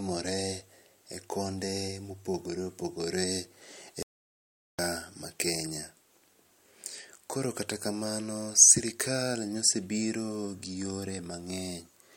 timore e konde mopogore opogore e ka maKenya. Koro kata kamano sirikal nosebiro gi yore mang'eny,